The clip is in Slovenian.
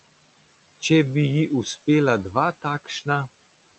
Če bi ji uspela dva takšna ...